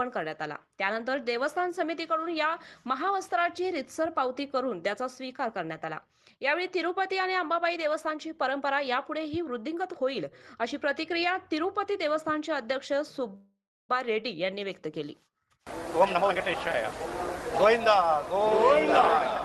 करण्यात आला त्यानंतर देवस्थान समितीकडून या महावस्त्राची रितसर पावती करून त्याचा स्वीकार करण्यात आला यावेळी तिरुपती आणि अंबाबाई देवस्थानची परंपरा यापुढेही वृद्धिंगत होईल अशी प्रतिक्रिया तिरुपती देवस्थानचे अध्यक्ष सुब्बा रेड्डी यांनी व्यक्त केली ओम नमो व्यंकटेशाय गोविंदा गोविंदा